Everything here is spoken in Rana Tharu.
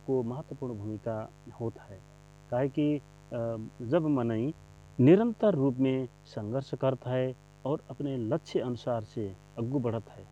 महत्वपुर्ण भुमिका होत हए । काहे की जब मनाई निरंतर रूप में संघर्ष करत हए और अपने लक्ष्य अनुसार से लागू बढ़त हए